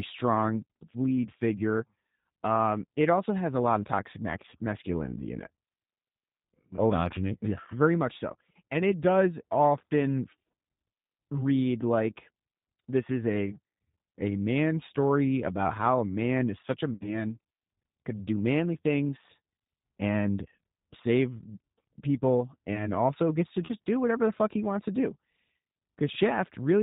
strong lead figure, um, it also has a lot of toxic max- masculinity in it. Oh, misogyny. Oh, yeah, very much so. And it does often read like this is a a man's story about how a man is such a man, could do manly things and save people and also gets to just do whatever the fuck he wants to do. Cuz Shaft really